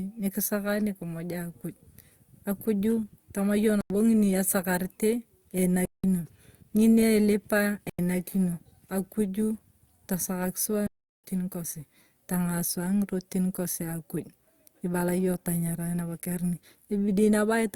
ng'kisakae nikimuja akuj. akuju tabayio nabo ng'iini esakariti inakino ng'ini ilipaa einakinio akuju tosokaki suwa ng'irotini kosi tang'aa suwa ng'irotin kosi akuj ibala iyong' tong'arae nabo kiarunae ebidii nabo